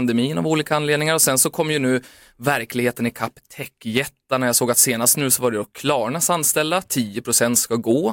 pandemin av olika anledningar och sen så kom ju nu verkligheten ikapp techjättarna. Jag såg att senast nu så var det då Klarnas anställda, 10 ska gå,